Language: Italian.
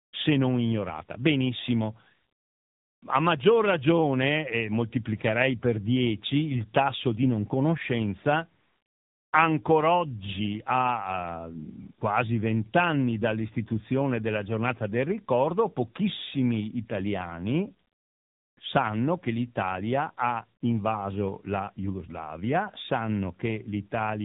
se non ignorata. Benissimo. A maggior ragione, eh, moltiplicherei per 10 il tasso di non conoscenza ancora oggi, a eh, quasi vent'anni dall'istituzione della giornata del ricordo, pochissimi italiani sanno che l'Italia ha invaso la Jugoslavia, sanno che l'Italia